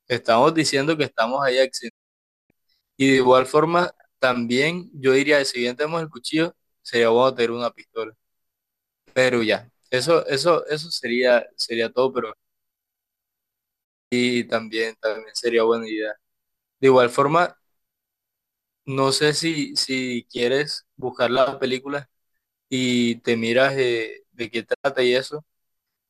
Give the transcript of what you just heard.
Estamos diciendo que estamos ahí accidentalmente. Y de igual forma, también yo diría, que si bien tenemos el cuchillo, sería bueno tener una pistola. Pero ya, eso, eso, eso sería, sería todo, pero sí, también, también sería buena idea. De igual forma, No sé si, si quieres buscar la película y te miras eh, de qué trata y eso.